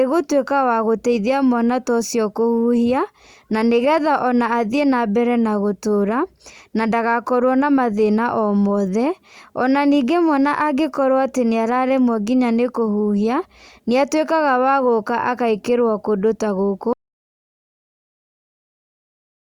ĩgũtuĩka ya gũtaithia mwana ta ũcio kũhuhia, na nĩgetha athiĩ nambere na gũtũra, na ndagakorwo na mathĩna omothe, ona ningĩ mwana angĩkorwo atĩ nĩ araremwo nginya nĩkũhuhia, nĩatuĩkaga wagũka agekĩrwo kũndũ tagũkũ,